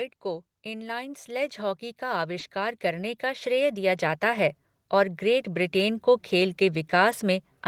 को inline sledge hockey का आविष्कार करने का श्रेय दिया जाता है और ग्रेट ब्रिटेन को खेल के विकास में